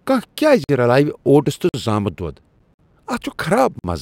کانٛہہ کیٛاز رلاوِ اوٹس تہٕ زامُت دۄد ؟ اتھ چھُ خراب مزٕ